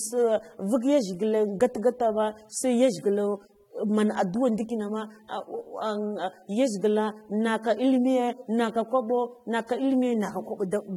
vule jajgila in gata gatame se yajgilo man addu'we adilcine ma aɓu yajgila naka ilimiye naka kwaɓo naka ka ilimiya naka kwabo